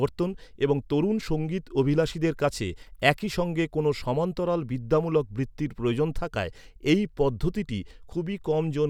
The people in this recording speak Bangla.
পরিবর্তন এবং তরুণ সঙ্গীত অভিলাষীদের কাছে একই সঙ্গে কোনও সমান্তরাল বিদ্যামূলক বৃত্তির প্রয়োজন থাকায়, এই পদ্ধতিটি খুবই কম জন